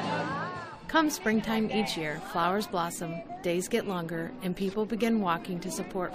Come springtime each year, flowers blossom, days get longer, and people begin walking to support